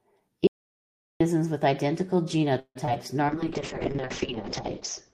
organisms with identical genotypes normally differ in their phenotypes.